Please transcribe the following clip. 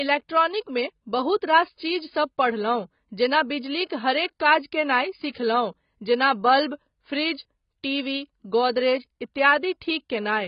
इलेक्ट्रॉनिकमे बहुत रास चीजसब पढ़लहुँ जेना बिजलीक हरेक काज कयनाय सिखलहुँ जेना बल्ब, फ्रिज, टीवी, गोदरेज इत्यादि ठीक कयनाय।